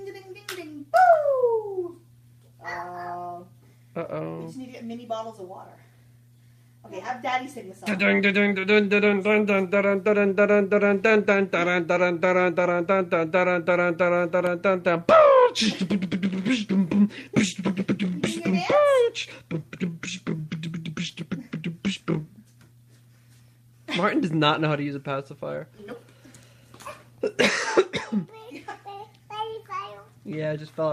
ding ding ding Boo! Oh. Uh oh. You just need to get mini bottles of water. Okay, have Daddy sing the song. Martin does not know how to use a pacifier. Nope. yeah, it just fell out